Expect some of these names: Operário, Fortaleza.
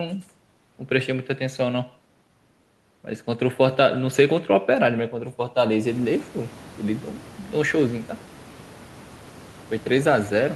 não, não prestei muita atenção não. Mas contra o Fortaleza, não sei contra o Operário, mas contra o Fortaleza ele deixou. Ele deu, um- deu um showzinho, tá? Foi três a zero